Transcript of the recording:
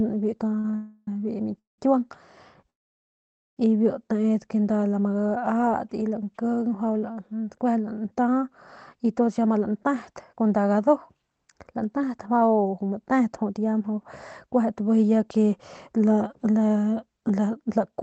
biu ki mikiuang y biu tedat ke biu nda lama gaat y lankijin kueje mjau lanta y tuns ya ma lantet kun nda gadu lantet mjau bijiy ya kueje li li